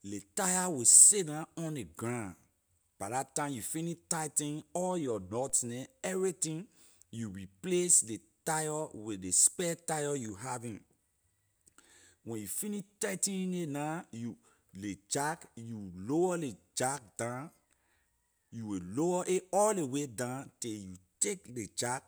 ley tyre will sit down on ley ground by la time you finish tighten all your knots neh everything you replace ley tyre with ley spare tyre you having when you finish tighten it na you ley jack you lower ley jack down you will lower a all ley way down tay you take ley jack